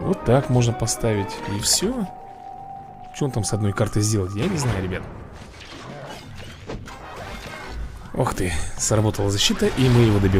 Вот так можно поставить И все Что он там с одной картой сделать? Я не знаю, ребят Ох ты, сработала защита, и мы его